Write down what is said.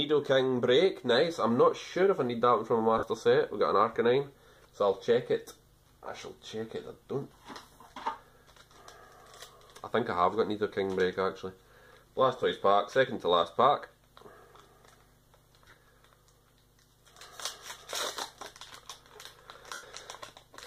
King Break, nice. I'm not sure if I need that one from a Master set. We've got an Arcanine, so I'll check it. I shall check it. I don't I think I have got Neither King Break actually. Last place pack, second to last pack.